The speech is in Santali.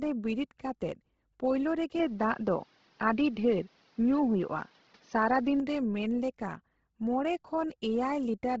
ᱨᱮ ᱵᱤᱨᱤᱫ ᱠᱟᱛᱮᱱ ᱯᱳᱭᱞᱳ ᱨᱮᱜᱮ ᱫᱟᱜ ᱫᱚ ᱟᱰᱤ ᱰᱷᱮᱨ ᱡᱚᱢ ᱦᱩᱭᱩᱜ ᱟ ᱥᱟᱨᱟᱫᱤᱱᱨᱮ ᱢᱮᱱ ᱞᱮᱠᱟ ᱢᱚᱲᱮ ᱠᱷᱚᱱ ᱮᱭᱟᱭ ᱞᱤᱴᱟᱨ